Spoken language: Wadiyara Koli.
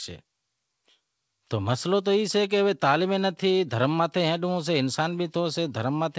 شگشاں تو مسئلو تو ای سے کہ تعلیم بھی نتھی، دھرم ماتھے ہلنڑو بھی سے انسان بھی تھو سے دھرم ماتھے